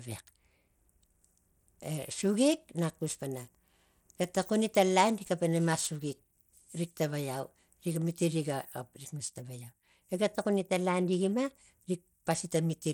gavex e sugik nak xus pana e taxuni ta lain riga xalapang ina ima sugik rik tavaiau mitiri ga pus rig mas tavai iau rig mas tavai iau e riga taxuni ta ngina lain riga xslapang ina ima usigi rik mas tavai taxuni ta mitiri gapus rik mas tavaiau ta mitiri ga pus rikmas tavaiau rik taxuni ta lain riga ima emuk rik pasi ta mitiri